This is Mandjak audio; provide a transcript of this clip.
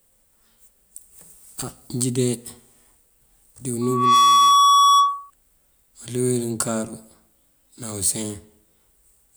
Á njí de unú bënim njí malúuwir ngëkaru can use